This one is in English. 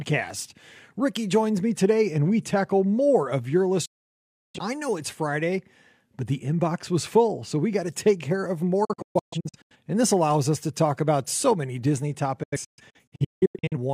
podcast. Ricky joins me today and we tackle more of your listener I know it's Friday, but the inbox was full, so we got to take care of more questions. And this allows us to talk about so many Disney topics here in